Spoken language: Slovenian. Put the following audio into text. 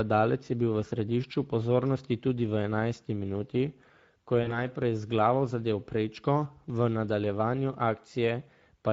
napadalec je bil v središču pozornosti tudi v enajsti minuti, ko je naprej z glavo zadel prečko, v nadaljevanju akcije pa